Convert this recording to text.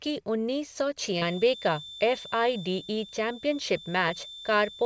उन्नीस सौ छियानबे का F I D E championship match Karpov